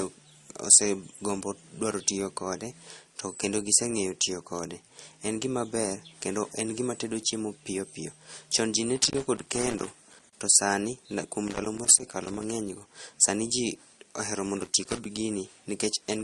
osegombo dwaro tiyo kode to kendo giseng'eyo tiyo kode. En gima ber kendo en gima tedo chiemo piyo piyo. Chon jii netiyo kod kendo to sani ,kuom ndalo mosekalo mangeny go, sani jii ohero mondo otii kod gini nikech en